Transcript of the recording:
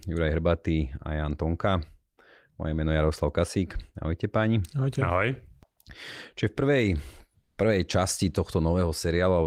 Juraj Hrbatý a Jan Tonka. Moje meno je Jaroslav Kasík. Ahojte páni. Ahojte. Ahoj. Čiže v prvej prvej časti tohto nového seriálu alebo